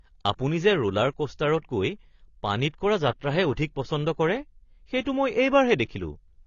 আপুনি যে ৰোলাৰকোষ্টাৰতকৈ পানীত কৰা যাত্ৰাহে অধিক পছন্দ কৰে সেইটো মই এইবাৰহে দেখিলো